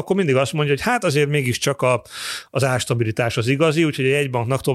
akkor mindig azt mondja, hogy hát azért mégiscsak a, az árstabilitás az igazi, úgyhogy a jegybanknak